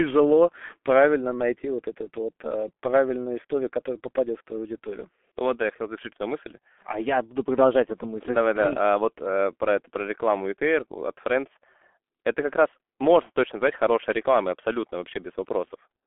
тяжело правильно найти вот эту вот э, правильную историю, которая попадет в твою аудиторию. Ну вот, да, я хотел завершить эту мысль. А я буду продолжать эту мысль. Давай, да. А вот э, про это, про рекламу UTR от Friends. Это как раз можно точно назвать хорошей рекламой, абсолютно, вообще без вопросов.